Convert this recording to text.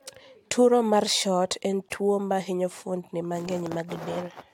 TURO mar SHORT en tuwo ma hinyo fuonde mang'eny mag del.